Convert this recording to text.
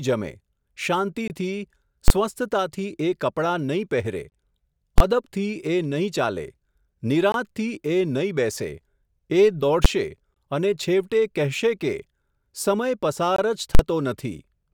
જમે, શાંતિથી, સ્વસ્થતાથી એ કપડાં નહીં પેહેરે, અદબથી એ નહીં ચાલે, નિરાંતથી એ નહીં બેસે, એ દોડશે અને છેવટે કહેશે કે, સમય પસાર જ થતો નથી.